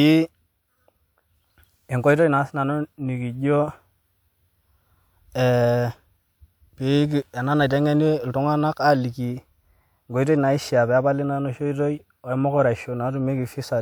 enkoitoi nikijo, ee ena naitengeni iltunganak aaliki enkoitoi naishaa pee etumi naa enoshi aitoki emukraisho, naatumiek visa